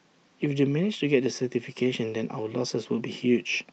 if they managed to get the certification then our losses would be huge